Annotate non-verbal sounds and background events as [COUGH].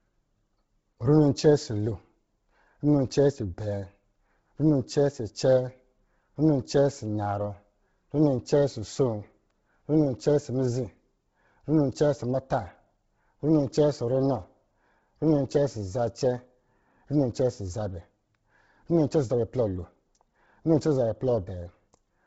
Runo abɛɛ ɔsɔ̄ lo, Runo abɛɛ ɔsɔ̄ [UNINTELLIGIBLE] runo abɛɛ ɔsɔ̄ acɛɛ, runo abɛɛ ɔsɔ̄ anarɔ, runo abɛɛ ɔsɔ̄ asoo, runo abɛɛ ɔsɔ̄ mizi, runo abɛɛ ɔsɔ̄ muta, runo abɛɛ ɔsɔ̄ runɔ, runo abɛɛ ɔsɔ̄ zacɛ, runo abɛɛ ɔsɔ̄ zabɛ, runo abɛɛ ɔsɔ̄ zabɛ plɔ lon, runo abɛɛ ɔsɔ̄ zabɛ plɔ abɛɛ,